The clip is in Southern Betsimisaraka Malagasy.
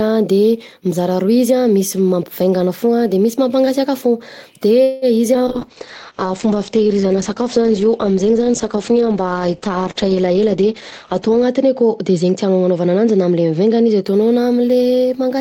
an de, mizara roa izy an misy ny mampivaingana fogna de misy mampasiaka fogna de izy an fomba fitehirizana sakafo zany izy io aminzegny sakafo iny mba hita haharitra elaela de, atao anatiny akao de zegny tianao agnanaovana ananjy na amle mivaingana izy ataonao, na amle